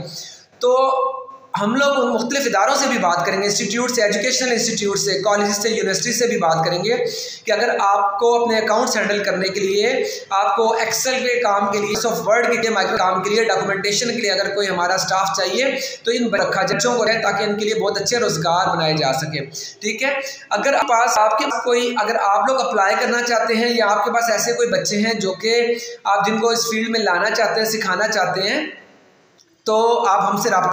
तो हम लोग उन मुख्तलिफ इदारों से भी बात करेंगे इंस्टीट्यूट से एजुकेशनल इंस्टीट्यूट से कॉलेज से यूनिवर्सिटी से भी बात करेंगे कि अगर आपको अपने अकाउंट्स हैंडल करने के लिए आपको एक्सेल के काम के लिए माइक्रोसॉफ्ट वर्ड के काम के लिए डॉक्यूमेंटेशन के लिए अगर कोई हमारा स्टाफ चाहिए तो इन बच्चों को रखा जाए ताकि इनके लिए बहुत अच्छे रोज़गार बनाए जा सकें ठीक है अगर आपके पास कोई अगर आप लोग अप्लाई करना चाहते हैं या आपके पास ऐसे कोई बच्चे हैं जो कि आप जिनको इस फील्ड में लाना चाहते हैं सिखाना चाहते हैं तो आप हमसे रबता